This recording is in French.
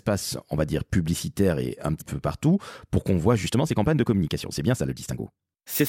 espaces, on va dire, publicitaires et un petit peu partout pour qu'on voit justement ces campagnes de communication. C'est bien ça le distinguo. C'est